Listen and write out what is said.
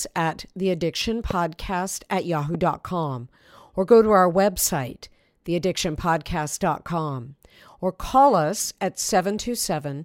at theaddictionpodcast at yahoo.com or go to our website, theaddictionpodcast.com, or call us at 727